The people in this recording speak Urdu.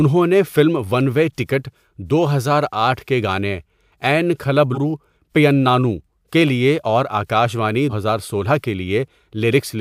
انہوں نے فلم ون وے ٹکٹ دو ہزار آٹھ کے گانے 'این کھلبللورو پینّانو' کے لیے اور آکاش وانی ہزار سولہ کے لیے لیرکس